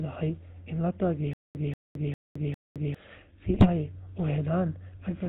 leedahay in la taageero si ay u helaan agab